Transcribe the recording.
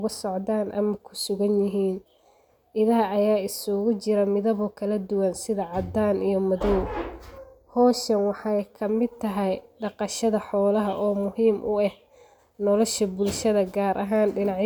ugasocdaan ama ay kusugunyihiin. Idhaha aya isku jir midhawa kaladuwan sidha cadaan iyo midhaw. Hawshaan waxay kamid tahay daqashadha xoolaha oo muhiim u eeh nolasha bulshada gaar ahaan dinacyadha